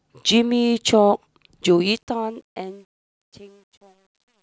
Jimmy Chok Joel Tan and Chen Chong Swee